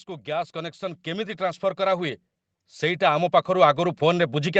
gas connection କେମିତି transfer କରାହୁଏ ସେଇଟା ଆମ ପାଖରୁ ଫୋନ୍‌ରେ ବୁଝିକି